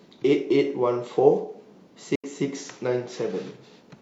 eight eight one four six six nine seven